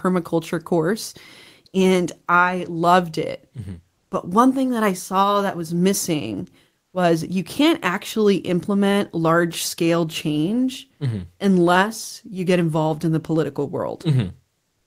permaculture course, and I loved it. Mm-hmm. But one thing that I saw that was missing was you can't actually implement large scale change mm-hmm. unless you get involved in the political world. Mm-hmm.